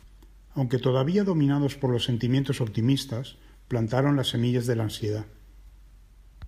Aunque todavía dominados por los sentimientos optimistas, plantaron las semillas de la ansiedad.